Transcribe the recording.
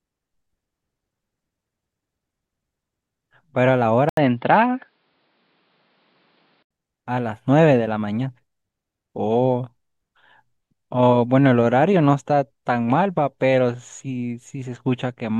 Pero a la hora de entrar, a las nueve de la mañana. Oh, oh, bueno, el horario no está tan mal, va, pero sí, sí se escucha